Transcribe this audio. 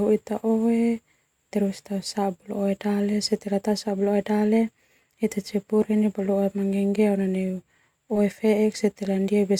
hoi oe tao sabu dale setelah sabu